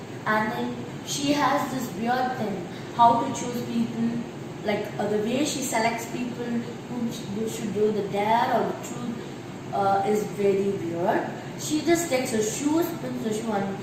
and then she has this weird thing, how to choose people like uh, the way she selects people who should do the dare or the truth uh, is very weird. She just takes her shoes, pins her shoe on